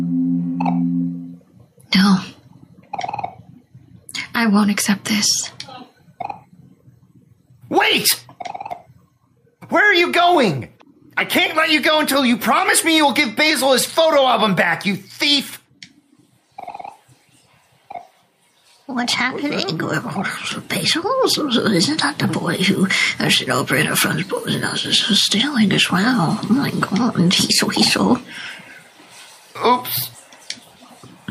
No. I won't accept this. Wait! Where are you going? I can't let you go until you promise me you'll give Basil his photo album back, you thief! What's happening? Basil? Isn't that the boy who should operate our front doors and is stealing as well? Oh my god, he's so, he's so. Oops.